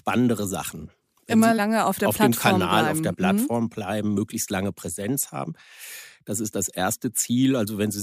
spannendere Sachen. Wenn immer lange auf der auf Plattform dem Kanal, bleiben. auf der mhm. Plattform mhm. bleiben, möglichst lange Präsenz haben. Das ist das erste Ziel. Also wenn Sie